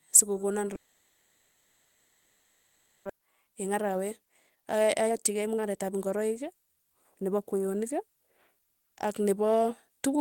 sikokonan eng' arawet, aya ayaitchi kei mng'aret ap ngoroik, nepo kweyonik, ak nepo tukun